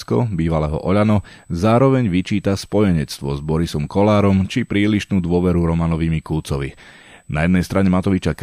bývalého Oľano, zároveň vyčíta spojenectvo s Borisom Kolárom či prílišnú dôveru Romanovi Mikúcovi. Na jednej strane Matoviča